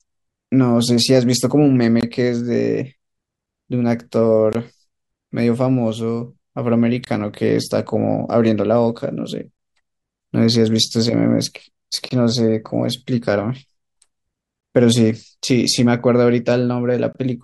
no sé si has visto como un meme que es de, de un actor medio famoso afroamericano que está como abriendo la boca, no sé, no sé si has visto ese meme, es que, es que no sé cómo explicarme, pero sí, sí, sí me acuerdo ahorita el nombre de la película,